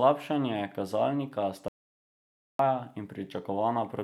poslabšanje kazalnika sta prodaja in pričakovana